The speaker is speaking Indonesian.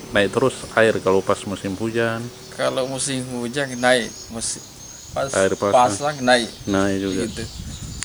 naik terus air kalau pas musim hujan. Kalau musim hujan naik, musim pas air pasang nah. naik. Naik juga. Gitu.